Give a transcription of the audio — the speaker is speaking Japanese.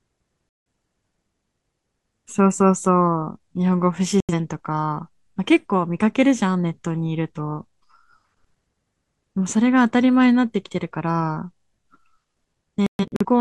そうそうそう。日本語不自然とか、まあ、結構見かけるじゃん、ネットにいると。でもそれが当たり前になってきてるから、ね、向こ